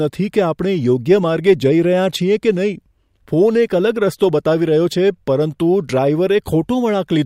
નથી કે આપણે યોગ્ય માર્ગે જઈ રહ્યાં છીએ કે નહીં. ફોન એક અલગ રસ્તો બતાવી રહ્યો છે પરંતુ ડ્રાઈવરે ખોટો વળાંક લીધો.